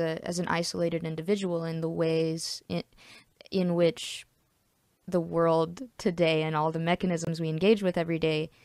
a as an isolated individual in the ways in, in which the world today and all the mechanisms we engage with every day